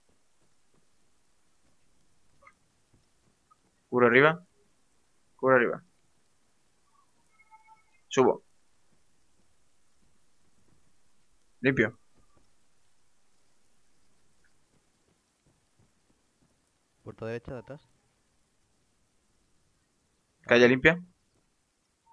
Cubro arriba. Cubro arriba. Subo. Limpio. Puerta derecha de atrás. Calle limpia.